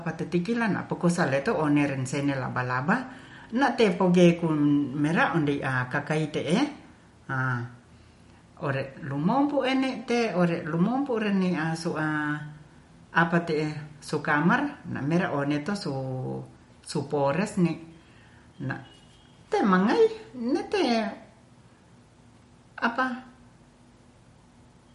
patetiki lan apukasaleto one ren sene laba-laba na'tepokun mera'ondei'a kakaite'e a ore lumompu ene'te ore lumompu reniasu'a apate'e sukamar na'mera onetu su supores ne'na' temangai neteh apa